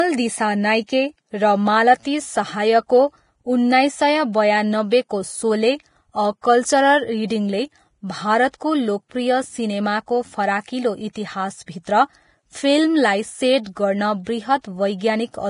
दिसानायके र मालती सहायको उन्नाइस सय बयान्नब्बेको सोले, अ कल्चरल रिडिङले भारतको लोकप्रिय सिनेमाको फराकिलो इतिहासभित्र फिल्मलाई सेट गर्न बृहत् वैज्ञानिक